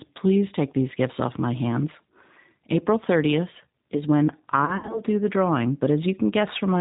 Please take these gifts off my hands. April 30th is when I'll do the drawing, but as you can guess from my